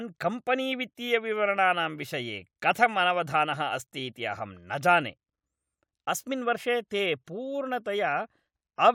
कम्पनीवित्तीयविवरणानां विषये कथम् अनवधानः अस्ति इति अहं न जाने, अस्मिन् वर्षे ते पूर्णतया